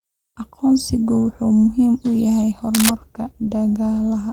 Aqoonsigu wuxuu muhiim u yahay horumarka dhaqaalaha.